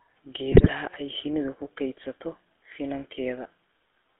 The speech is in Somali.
geedaha ay shinnidu ku kaydsato finankeeda